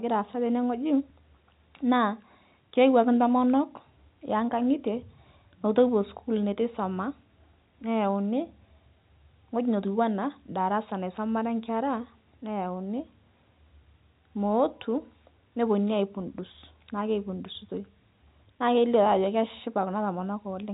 nagira asa tene ng'oji, naa keewaki ntomonok eenkang'ite netu epo skul netu eisoma neyeuni ng'oji notuwana darasa nesomare nkera neyeuni mootu, nepepununi aipudus naaku keipudusutoi, naa keilio taa ajo keshipa kuna tomonok oleng'.